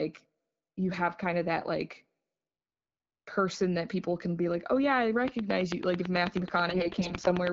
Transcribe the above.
like you have kind of that like person that people can be like, oh yeah, I recognize you. Like if Matthew McConaughey came somewhere